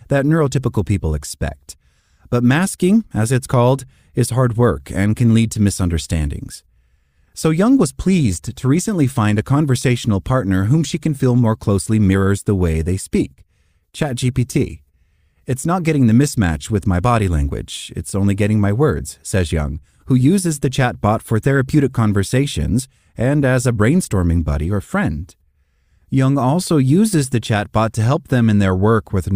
that neurotypical people expect. But masking, as it's called, is hard work and can lead to misunderstandings. So Young was pleased to recently find a conversational partner whom she can feel more closely mirrors the way they speak ChatGPT. It's not getting the mismatch with my body language, it's only getting my words, says Young, who uses the chatbot for therapeutic conversations and as a brainstorming buddy or friend. Young also uses the chatbot to help them in their work with